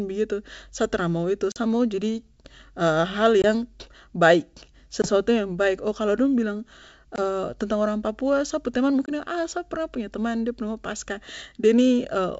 begitu sa tra mau itu sa mau jadi hal yang baik sesuatu yang baik oh kalo dong bilang tentang orang papua sa pu teman mungkin de bilang ah sa pernah punya teman de nama paskah de ini